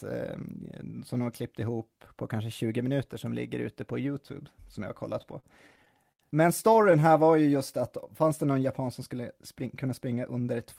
eh, som de har klippt ihop på kanske 20 minuter som ligger ute på YouTube som jag har kollat på. Men storyn här var ju just att fanns det någon japan som skulle spring kunna springa under